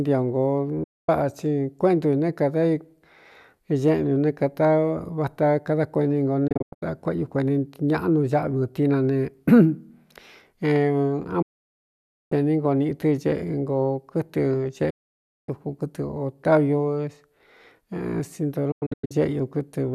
ntioo nkōo taꞌa ci kuéꞌntu né kāda ñéꞌni ū né kta vata kada kueni nko ne vátakuéꞌe u kueni ñaꞌ nu ñáꞌvi ōtína ne á cēní ngo nīꞌi tɨ́ eꞌɨ nko kɨtɨ xeꞌe ntuku kɨtɨ ō távi ú ésintorun ne ñéꞌu kɨtɨ